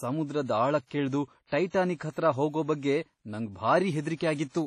ಸಮುದ್ರದ್ ಆಳಕ್ಕಿಳ್ದು ಟೈಟಾನಿಕ್ ಹತ್ರ ಹೋಗೋ ಬಗ್ಗೆ ನಂಗ್ ಭಾರಿ ಹೆದ್ರಿಕೆ ಆಗಿತ್ತು.